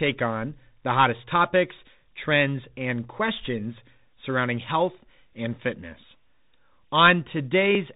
take on the hottest topics, trends, and questions surrounding health and fitness. On today's